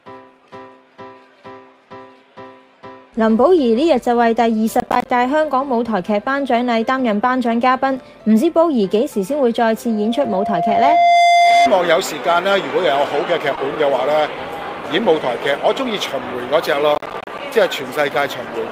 林保怡呢日就为第二十八届香港舞台剧颁奖礼担任颁奖嘉宾，唔知保怡几时先会再次演出舞台剧呢？我希望有时间啦，如果有好嘅剧本嘅话咧，演舞台剧，我中意巡回嗰只咯，即系全世界巡回